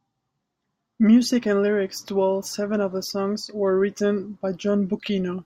Music and lyrics to all seven of the songs were written by John Bucchino.